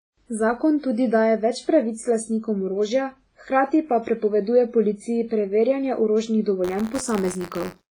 Zakon tudi daje več pravic lastnikom orožja, hkrati pa prepoveduje policiji preverjanje orožnih dovoljenj posameznikov.